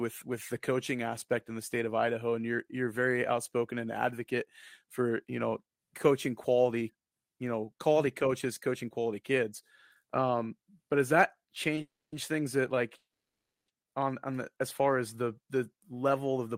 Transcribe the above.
with with the coaching aspect in the state of idaho and you're you're very outspoken and advocate for you know coaching quality you know quality mm-hmm. coaches coaching quality kids um but does that change things that like on on the as far as the the level of the